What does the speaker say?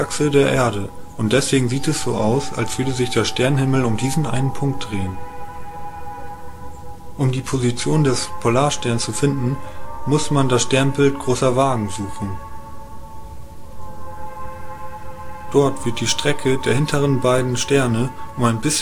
Drehachse der Erde und deswegen sieht es so aus, als würde sich der Sternenhimmel um diesen einen Punkt drehen. Um die Position des Polarsterns zu finden, muss man das Sternbild Großer Wagen suchen. Dort wird die Strecke der hinteren beiden Sterne um ein bisschen